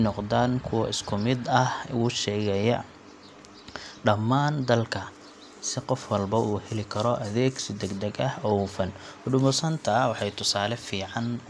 noqdaan kuwo si isku mid ah uga shaqeeya dhammaan dalka, si qof walba uu u heli karo adeeg si degdeg ah oo hufan. Huduma Centre waxay tusaale fiican